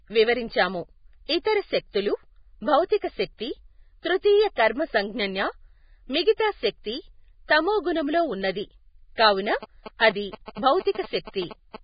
వివరించాము ఇతర శక్తులు, భౌతిక శక్తి తృతీయ కర్మ సంఙ్ఞన్య మిగతా శక్తి తమో గుణములో వున్నది కావున అది భౌతిక శక్తి.